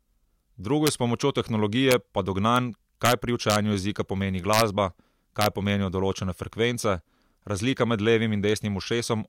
Drugo je s pomočjo tehnologije, pa dognanj, kaj pri učenju jezika pomeni glasba, kaj pomenijo določene frekvence, razlika med levim in desnim ušesom